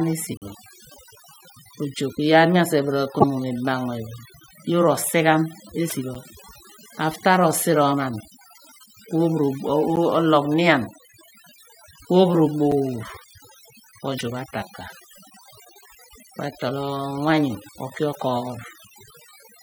esi pho ku ozo ku iyaar pho mi asighe bo raa konom ghan bo ibam anmuny pho yoor ro si ghan esi pho ku after mo si ohman ku ologh nian ku ophoroboor ku ozuph ataka ku etol uwanyu ku okibokoor